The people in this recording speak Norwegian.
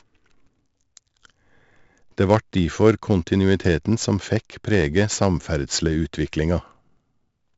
Det vart difor kontinuiteten som fekk prege samferdsleutviklinga.